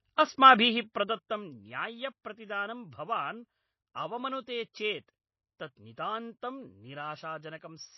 अस्माभिः प्रदत्तं न्याय्यप्रतिदानं भवान् अवमनुते चेत् तत् नितान्तं निराशाजनकं